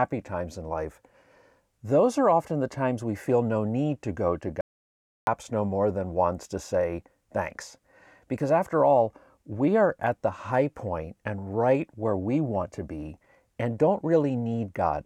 happy times in life, those are often the times we feel no need to go to God perhaps no more than once to say thanks. Because after all, we are at the high point and right where we want to be and don't really need God